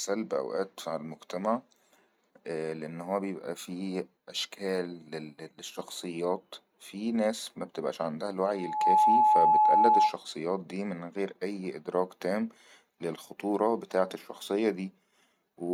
بالسلب اوئات على المجتمع لأن هو بيبئى فيه أشكال لل-للشخصيات فيه ناس ما بتبئاش عندها لوعي الكافي فبتقلد الشخصيات دي من غير أي إدراك تم للخطورة بتاعت الشخصية دي